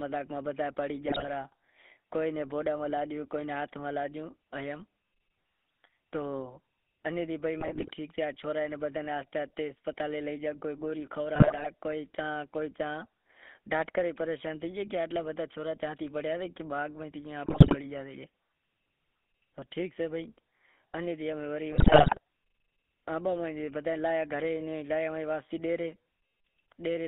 مذاق میں بدہا پڑے گیا ھوئی گوڈا ماں لاگیو کوئی ہاتھ میں لاگیو تو انیں بھائی امیں تو ٹھیک تھیا بدہاں ناں اسپتالے لئی گیا کوئی گوری کھورائے را تو کوئی چاں تو کوئی چاں، ڈاکٹر ئی پریشان تھے گیو کہ بدہاں سورا کیئں پڑی گیا تو ڈیرے